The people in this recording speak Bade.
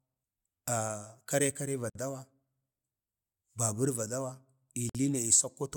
kare kare va dawa, babər va dawa ii liine ii sakkwato